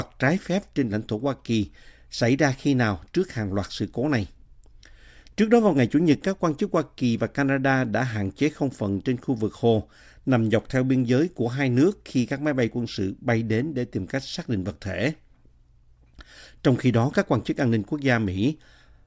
trái phép trên lãnh thổ Hoa Kỳ xảy ra khi nào trước hàng loạt sự cố này. Trước đó vào ngày Chủ nhật, các quan chức Hoa Kỳ và Canada đã hạn chế không phận trên khu vực hồ nằm dọc theo biên giới của hai nước khi các máy bay quân sự bay đến để tìm cách xác định vật thể. Trong khi đó, các quan chức an ninh quốc gia Mỹ